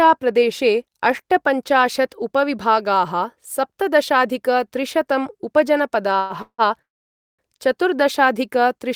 प्रदेशे अष्टपञ्चाशत् उपविभागाः, सप्तदशाधिक त्रिशतं उपजनपदाः, चतुर्दशाधिक